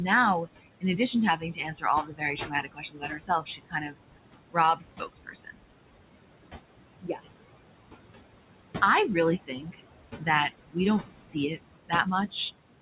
now, in addition to having to answer all of the very traumatic questions about herself, she's kind of Rob's spokesperson. Yes. I really think that we don't see it that much,